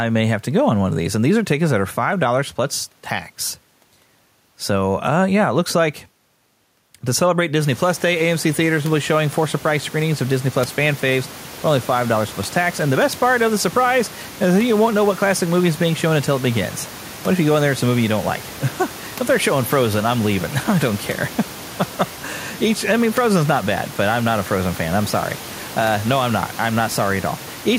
may have to go on one of these, and these are tickets that are five dollars plus tax. So, uh, yeah, it looks like to celebrate Disney Plus Day, AMC Theaters will be showing four surprise screenings of Disney Plus fan faves for only five dollars plus tax. And the best part of the surprise is that you won't know what classic movie is being shown until it begins. What if you go in there? It's a movie you don't like. if they're showing Frozen, I'm leaving. I don't care. Each, I mean, Frozen's not bad, but I'm not a Frozen fan. I'm sorry. Uh, no, I'm not. I'm not sorry at all. Each